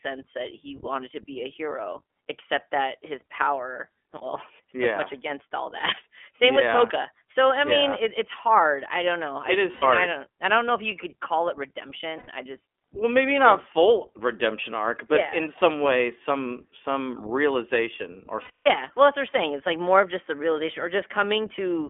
sensed that he wanted to be a hero, except that his power well, it's pretty yeah. much against all that. Same yeah. with Toga. So I mean, yeah. it, it's hard. I don't know. I it just, hard. I don't. I don't know if you could call it redemption. I just well maybe not full redemption arc but yeah. in some way some some realization or yeah well that's what we're saying it's like more of just the realization or just coming to